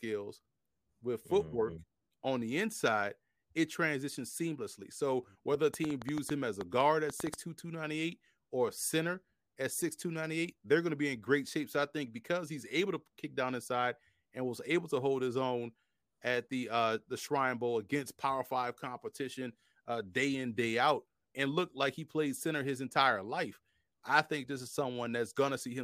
skills with footwork mm-hmm. on the inside, it transitions seamlessly. So whether a team views him as a guard at 6'2, 298 or a center at 6'2, 298, they're going to be in great shape. So I think because he's able to kick down inside and was able to hold his own at the uh the Shrine Bowl against Power Five competition uh day in, day out, and looked like he played center his entire life. I think this is someone that's gonna see